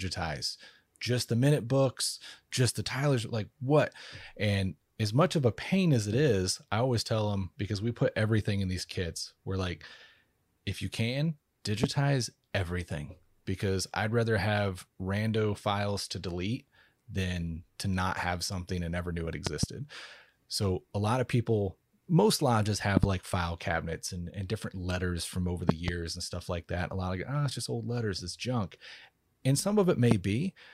digitize just the minute books, just the Tyler's, like what? And as much of a pain as it is, I always tell them because we put everything in these kits. We're like, if you can, digitize everything because I'd rather have rando files to delete than to not have something and never knew it existed. So a lot of people, most lodges have like file cabinets and, and different letters from over the years and stuff like that. A lot of, oh, it's just old letters, it's junk. And some of it may be,